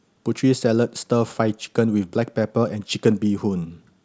Putri Salad Stir Fry Chicken with black pepper and Chicken Bee Hoon